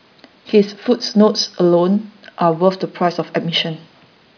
his footnotes alone are worth the price of admission